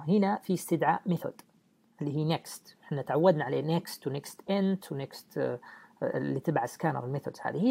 هنا في استدعاء ميثود اللي هي نيكست احنا تعودنا عليه نيكست ونيكست انت ونيكست اللي تبع سكانر الميثودز هذه هي